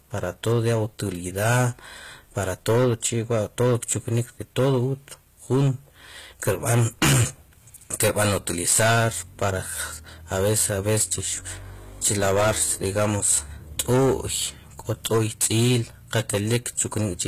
para tod utilidad para tod wachi kchuknik tod jun kerb'an utilisar para aves aves chilavar digams tu'y ko tu'y tz'il qa kelik kchuknik kchi